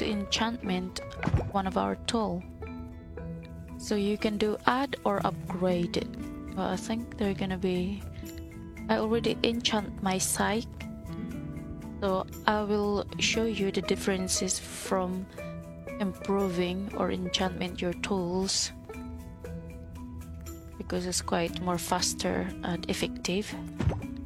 to enchantment one of our tool. So you can do add or upgrade. Well, I think they're gonna be... I already enchant my scythe. So I will show you the differences from improving or enchantment your tools because it's quite more faster and effective